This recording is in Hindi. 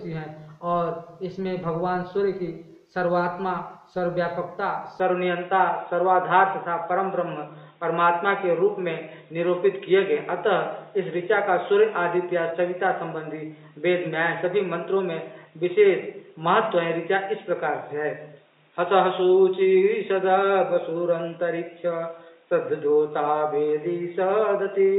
हैं और इसमें भगवान सूर्य की सर्वात्मा सर्वव्यापकता सर्वनियंता सर्वाधार तथा परम ब्रह्म परमात्मा के रूप में निरूपित किए गए अतः इस ऋचा का सूर्य आदित्य सविता संबंधी वेद में सभी मंत्रों में विशेष महत्व है ऋचा इस प्रकार से है हस हसूचि सदा बसुरंतरिक्ष सदोता वेदी सदतिथि